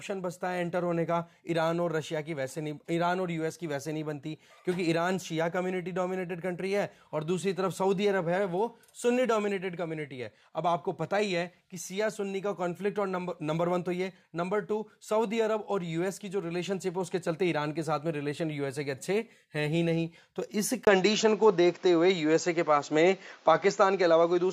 option बचता है enter होने का ईरान और रशिया की वैसे नहीं ईरान और यूएस की वैसे नहीं बनती क्योंकि ईरान शिया कम्युनिटी डोमिनेटेड कंट्री है और दूसरी तरफ सऊदी अरब है वो सुन्नी डोमिनेटेड कम्युनिटी है अब आपको पता ही है कि सिया सुन्नी का कॉन्फ्लिक्ट और नंबर नंबर वन तो ये नंबर टू सऊदी अरब और यूएस की जो रिलेशनशिप है उसके चलते ईरान के साथ में रिलेशन यूएसए के अच्छे हैं ही नहीं तो इस कंडीशन को देखते हुए यूएसए के पास में पाकिस्तान के अलावा कोई दूसरा